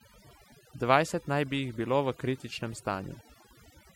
Dvajset naj bi jih bilo v kritičnem stanju.